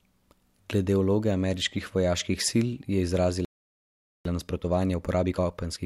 Glede vloge ameriških vojaških sil je izrazila nasprotovanje uporabi kopenskih